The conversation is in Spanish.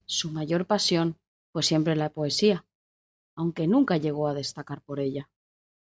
Su mayor pasión fue siempre la poesía, aunque nunca llegó a destacar por ella.